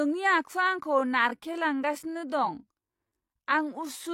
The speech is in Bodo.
नोंनि आखुआ आंखौ नारखेलांगासिनो दं। आं उसु